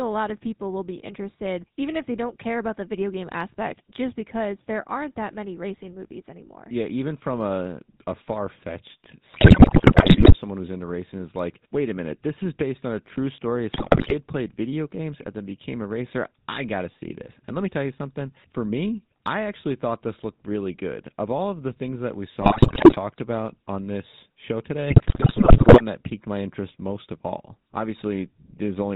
a lot of people will be interested, even if they don't care about the video game aspect, just because there aren't that many racing movies anymore. Yeah, even from a, a far fetched standpoint, right? You have someone who's into racing is like, wait a minute, this is based on a true story. So a kid played video games and then became a racer. I got to see this. And let me tell you something for me, I actually thought this looked really good. Of all of the things that we saw and talked about on this show today, this was the one that piqued my interest most of all. Obviously, there's only